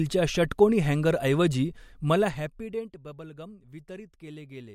षटकोनी हॅन्गरऐवजी, मला हॅपीडेंट बबल गम वितरित केले गेले.